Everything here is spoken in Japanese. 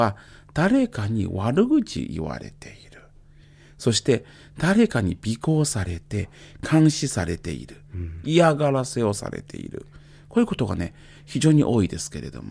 は誰かに悪口言われているそして誰かに尾行されて監視されている嫌がらせをされているこういうことがね非常に多いですけれども